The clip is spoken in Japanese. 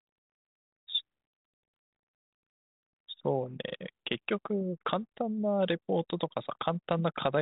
そそうね。結局、簡単なレポートとかさ、簡単な課題